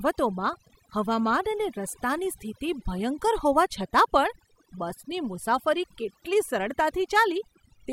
પર્વતોમાં હવામાન અને રસ્તાની સ્થિતિ ભયંકર હોવા છતાં પણ બસની મુસાફરી કેટલી સરળતાથી ચાલી,